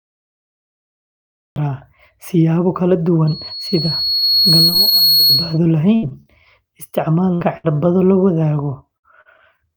karaa siyaabo kala duwan sida: galmo aan badbaado lahayn, isticmaalka cirbado la wadaago,